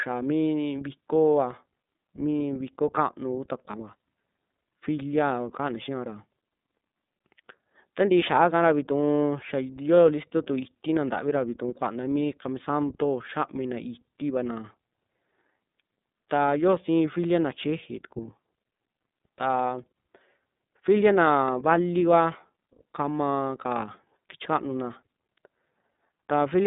xiaa mi vikova, mi viko kanu kutua kava, filia kaana xiara taa ntii xiakara vitu xia yoo listo tu itina ntavi ra vituu kuana mi kamisanto xiamina itivana, ta yoo sii filia na cheje tuku, taa filia na vali kua kamaka chikanuna, ta filia